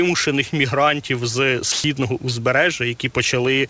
вимушених мігрантів з східного узбережжя, які почали